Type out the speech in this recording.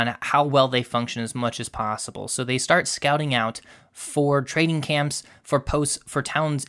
how well they function as much as possible. So they start scouting out for trading camps, for posts, for towns